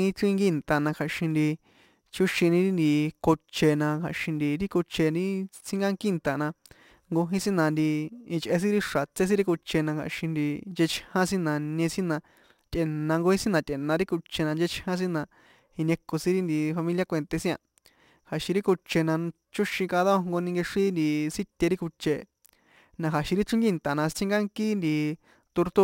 chrínki inta na kja̱xin nti chóxini ri nti kóche na kja̱xin nti koche ntí sínkánki inta na nkojin sin na nti ichꞌe sin ixra̱ a tsé sin ri koche na kja̱xin nti nchechján sin na inie sin na tꞌe̱na nkojín sin ri koche na nchechján sin nieko sin ri familia kuènté sin a kja̱xin ri koche na chóxin cada nkojnkoni nkexrín nti síte ri koche e na kja̱xin ri chrínkí inta na sítjinkánkí nti turtòga̱